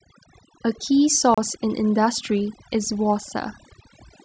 a key resource in industry is water